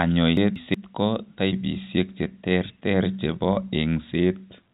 Kanyoiset ko taipisiek cheterter chebo eng''seet